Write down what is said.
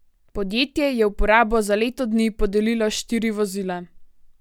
Podjetje je v uporabo za leto dni podelilo štiri vozila.